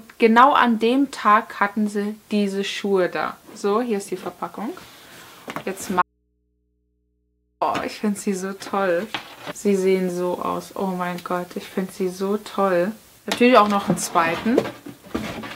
genau an dem Tag hatten sie diese Schuhe da. So, hier ist die Verpackung. Jetzt machen Oh, ich finde sie so toll. Sie sehen so aus. Oh mein Gott, ich finde sie so toll. Natürlich auch noch einen zweiten.